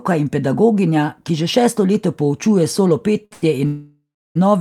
in pedagoginja, ki že šesto leto poučuje solo petje in nove